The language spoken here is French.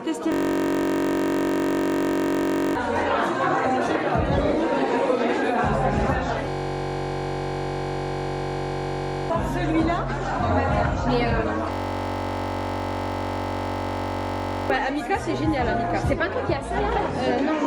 testé Pas celui-là Mais euh, Ouais, Amica c'est génial Amica. C'est pas toi qui as ça là euh,